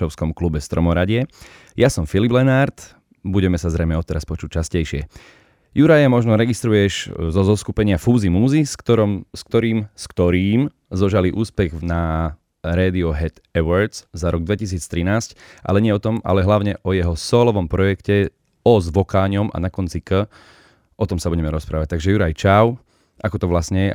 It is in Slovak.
Prešovskom klube Stromoradie. Ja som Filip Lenárt, budeme sa zrejme odteraz počuť častejšie. Juraja možno registruješ zo zoskupenia Fúzi Múzy, s, ktorom, s ktorým, s ktorým zožali úspech na Radiohead Awards za rok 2013, ale nie o tom, ale hlavne o jeho solovom projekte o zvokáňom a na konci K. O tom sa budeme rozprávať. Takže Juraj, čau. Ako to vlastne je,